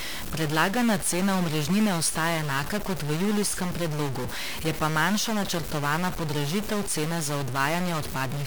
Predlagana cena omrežnine ostaja enaka kot v julijskem predlogu, je pa manjša načrtovana podražitev cene za odvajanje odpadnih